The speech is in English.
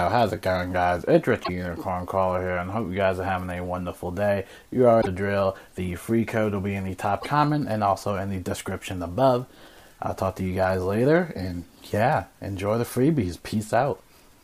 know, how's it going, guys? It's Richie Unicorn Caller here, and hope you guys are having a wonderful day. You already the drill. The free code will be in the top comment and also in the description above. I'll talk to you guys later, and yeah, enjoy the freebies. Peace out.